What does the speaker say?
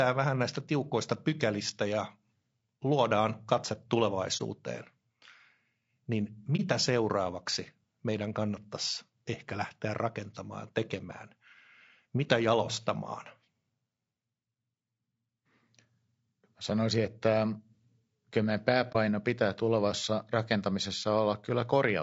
vähän näistä tiukoista pykälistä ja luodaan katse tulevaisuuteen, niin mitä seuraavaksi meidän kannattaisi ehkä lähteä rakentamaan, tekemään? Mitä jalostamaan? Sanoisin, että kyllä meidän pääpaino pitää tulevassa rakentamisessa olla kyllä